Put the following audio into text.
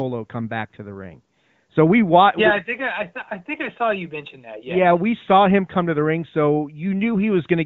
Solo come back to the ring. So we watched. Yeah, we, I think I, I, th- I, think I saw you mention that. Yes. Yeah, we saw him come to the ring, so you knew he was going to